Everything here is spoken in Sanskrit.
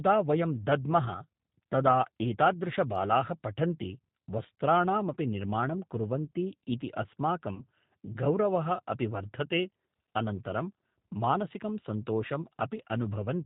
यदा वयं दद्म: तदा एतादृशबाला: पठन्ति वस्राणामपि निर्माणं कुर्वन्ति इति अस्माकं गौरव: अपि वर्धते अनन्तरं मानसिकं सन्तोषम् अपि अनुभवन्ति